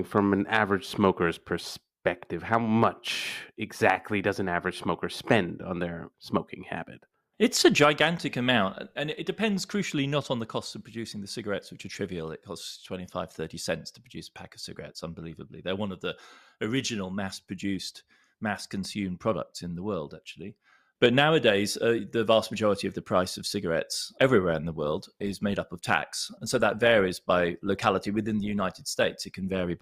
from an average smoker's perspective, how much exactly does an average smoker spend on their smoking habit? It's a gigantic amount, and it depends crucially not on the cost of producing the cigarettes, which are trivial. It costs 25, 30 cents to produce a pack of cigarettes, unbelievably. They're one of the original mass produced, mass consumed products in the world, actually. But nowadays, uh, the vast majority of the price of cigarettes everywhere in the world is made up of tax. And so that varies by locality. Within the United States, it can vary